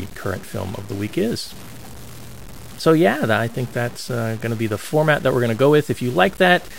current film of the week is. So, yeah, I think that's uh, going to be the format that we're going to go with. If you like that,